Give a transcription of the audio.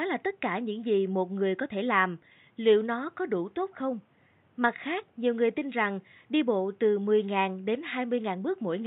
là tất cả những gì một người có thể làm, liệu nó có đủ tốt không? Mặt khác, nhiều người tin rằng đi bộ từ 10.000 đến 20.000 bước mỗi